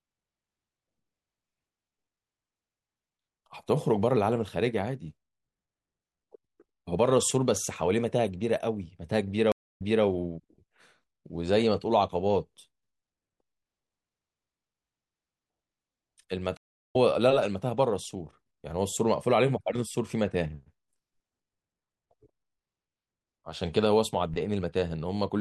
هتخرج بره العالم الخارجي عادي هو بره السور بس حواليه متاهة كبيرة قوي متاهة كبيرة و... وزي ما تقول عقبات المتاهه هو لا لا المتاهه بره السور يعني هو السور مقفول عليهم وحوالين السور في متاهه عشان كده هو اسمه عدائين المتاهه ان هم كل